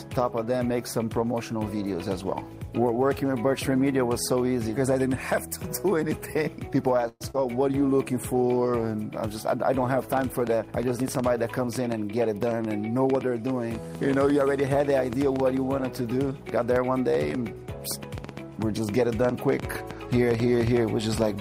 Top of that, make some promotional videos as well. We're working with Birch Tree Media was so easy because I didn't have to do anything. People ask, oh, what are you looking for? And I'm just, I, I don't have time for that. I just need somebody that comes in and get it done and know what they're doing. You know, you already had the idea what you wanted to do. Got there one day, and we're just get it done quick. Here, here, here, we're just like boom